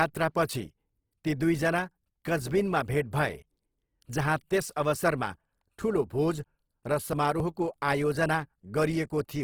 यात्रापछि ती दुईजना कज्विनमा भेट भए जहाँ त्यस अवसरमा ठुलो भोज र समारोहको आयोजना गरिएको थियो।